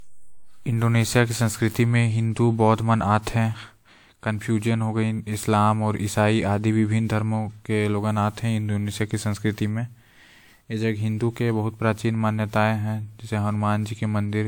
इंडोनेशिया के संस्कृति म हिन्दू आऊ बौद्ध मन आते अउर इस्लाम भी आएल साथ ही हिंदू सभ्यता बहुत प्राचीन हे वहां के आऊ